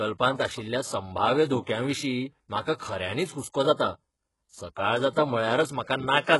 प्रकल्पांत आशिल्ल्या संभाव्य धोक्यांविशीं म्हाका खऱ्यांनीच हुसको जाता, सकाळ जाता म्हळ्यारच म्हाका नाका